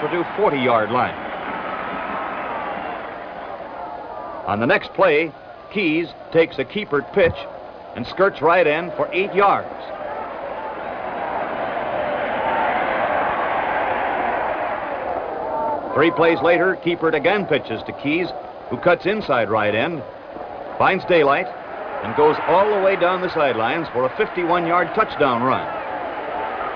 Purdue 40-yard line. On the next play, Keyes takes a keeper pitch and skirts right in for eight yards. Three plays later, Kiepert again pitches to Keyes, who cuts inside right end, finds daylight, and goes all the way down the sidelines for a 51-yard touchdown run.